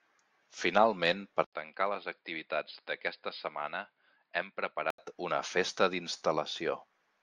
Finalment, per tancar les activitats d'aquesta setmana hem preparat una Festa d'instal·lació.